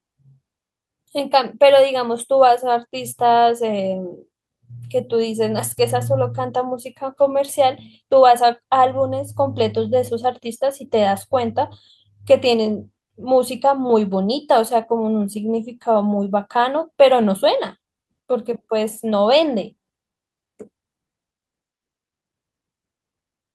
En cam- pero digamos, tú vas a artistas, eh, que tú dices, no, es que esa solo canta música comercial, tú vas a álbumes completos de esos artistas y te das cuenta que tienen música muy bonita, o sea, como un significado muy bacano, pero no suena, porque pues no vende.